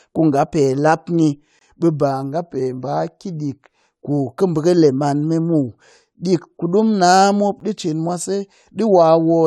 ku nga pe lapni ɓe ba nga pe ki ɗik ku kɨ ba kɨ le manme muw. Dik ku ɗimu na mop kɨ cin mwase ɗi wa woo